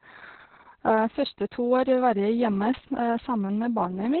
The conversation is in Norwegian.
Første to år var jeg hjemme s sammen med barnet